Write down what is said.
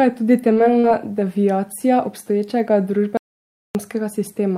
je tudi temeljna deviacija obstoječega družbenoekonomskega sistema.